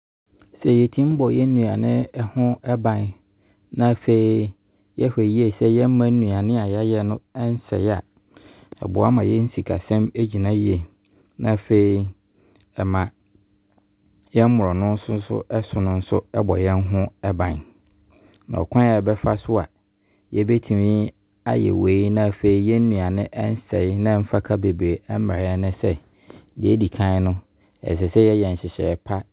Sɛ yɛtumi bɔ yɛn nnuane ho ban na afei yɛhwɛ yie sɛ yɛmma nnuane a yɛayɛ no nsɛi a, ɛboa ma yɛn sikasɛm gyina yie. Na afei ɛma yɛn mmorɔno nso so no, ɛbɛ yɛho ban. Na ɔkwan a yɛbɛfa so a yɛbɛtumi ayɛ wei na afei ɛmfa ka bebree mmerɛ yɛn ne sɛ deɛ ɛdi kan no, ɛsɛ sɛ yɛyɛ nhyehyɛeɛ pa